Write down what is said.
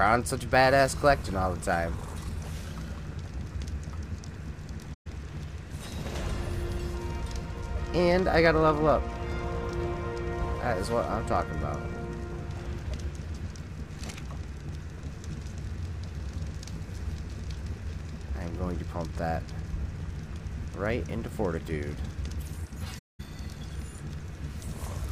Kron's such a badass collecting all the time. And I gotta level up. That is what I'm talking about. going oh, to pump that right into fortitude.